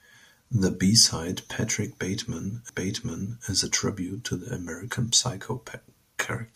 The B-side, "Patrick Bateman", is a "tribute" to the "American Psycho" character.